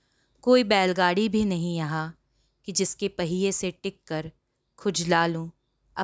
कोई बैलगाड़ी भी नहीं यहाँ कि जिसके पहिए से टिक कर खुजला लूँ